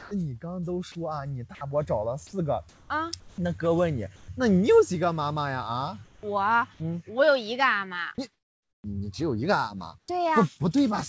你刚都说啊，你大伯找了四个。啊，那哥问你，那你有几个妈妈呀？啊，我，嗯，我有一个阿妈。你，你只有一个阿妈？对呀，不不对吧，